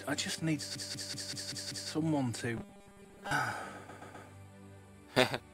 I just need someone to.